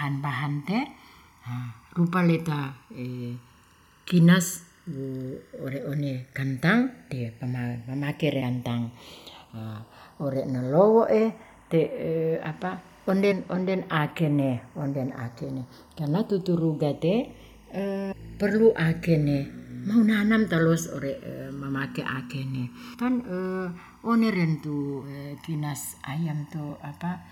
bahan-bahan te. rupaleta kinas ore' one kantang te mamake ren kantang. ore'no lowo'e te onden aken ne. karna tuturuga te perlu akene, maunanam taluas ore' mamake akene ton one ren tu kinas ayam tu.